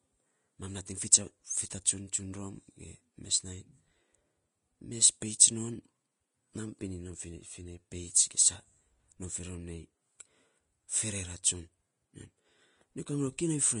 mam nating fifatsuts tsun rom. ge mes nainy mes peits non mam pinin nom finei peits ge saa ferera tsun. Nya kamiror kinai